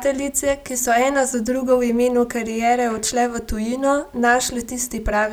prijateljice, ki so ena za drugo v imenu kariere odšle v tujino, našle tisti pravi